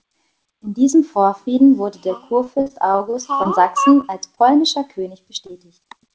In diesem Vorfrieden wurde der Kurfürst August von Sachsen als polnischer König bestätigt.